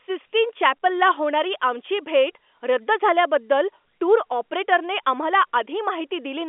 Sistine चॅपलला होणारी आमची भेट रद्द झाल्याबद्दल टूर ऑपरेटरने आम्हाला आधी माहिती दिली